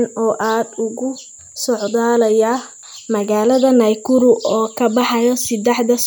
oo aad ugu socdaalaya magaalada nakuru oo ka baxaya sadexda